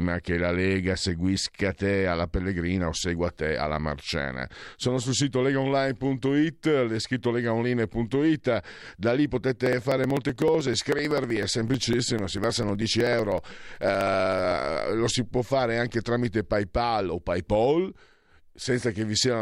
che la Lega seguisca te alla Pellegrina o segua te alla Marcena. Sono sul sito legaonline.it, scritto legaonline.it, da lì potete fare molte cose, iscrivervi è semplicissimo, si versano 10 euro, eh, lo si può fare anche tramite PayPal o PayPal senza che vi sia la